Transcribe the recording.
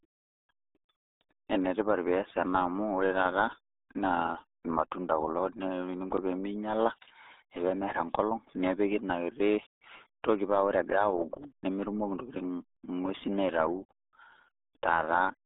Enetipat pias ena amu ore taata naa irmatunda kulo neaku ore eniko pee minyala pee miar enkolong nepiki ina kiti toki paa ore egira aoku nemetumoki ntokitin inguesi aitayu taata